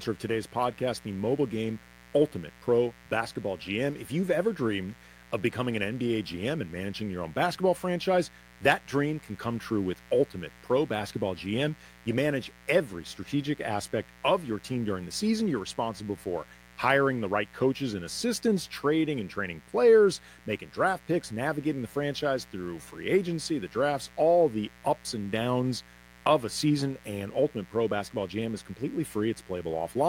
of today's podcast, the mobile game ultimate pro basketball GM. If you've ever dreamed of becoming an NBA GM and managing your own basketball franchise, that dream can come true with Ultimate Pro Basketball GM. You manage every strategic aspect of your team during the season. You're responsible for hiring the right coaches and assistants, trading and training players, making draft picks, navigating the franchise through free agency, the drafts, all the ups and downs of a season. And Ultimate Pro Basketball GM is completely free. It's playable offline.